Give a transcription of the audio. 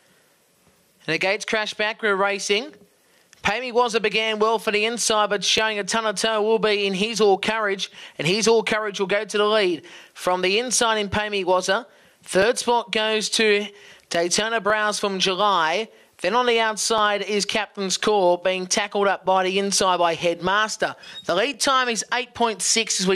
And the gates crash back. We're racing. Pay Me Wazza began well for the inside, but showing a ton of toe will be in He's All Courage, and He's All Courage will go to the lead. From the inside in Pay Me Wazza, Third spot goes to Daytona Browse from July. Then on the outside is Captain's Call being tackled up by the inside by Headmaster. The lead time is 8.6 as we